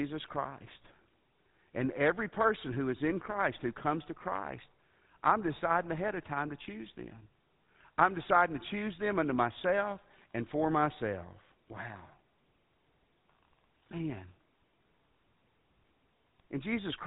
Jesus Christ. And every person who is in Christ, who comes to Christ, I'm deciding ahead of time to choose them. I'm deciding to choose them unto myself and for myself. Wow. Man. In Jesus